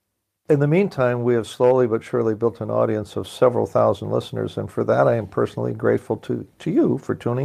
In the meantime, we have slowly but surely built an audience of several thousand listeners, and for that I am personally grateful to, to you for tuning